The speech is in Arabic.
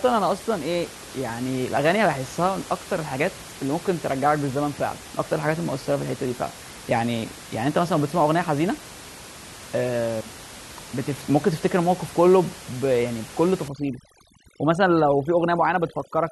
انا اصلا ايه يعني الاغاني بحسها من اكتر الحاجات اللي ممكن ترجعك بالزمن فعلا من اكتر الحاجات المؤثره في الحته دي فعلا يعني يعني انت مثلا بتسمع اغنيه حزينه آه، بتف... ممكن تفتكر الموقف كله ب... يعني بكل تفاصيله ومثلا لو في اغنيه معينه بتفكرك